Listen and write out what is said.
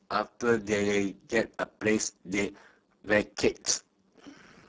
after they get a place they vacate